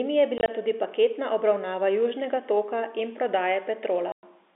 njimi je bila tudi paketna obravnava Južnega toka in prodaje Petrola.